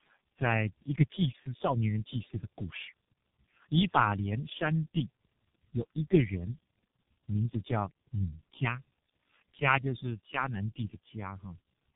在一个祭司少年人祭司的故事。以法莲山地有一个人，名字叫米迦，迦就是迦南地的迦哈。